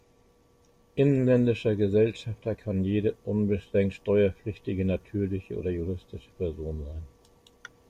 Inländischer Gesellschafter kann jede unbeschränkt steuerpflichtige natürliche oder juristische Person sein.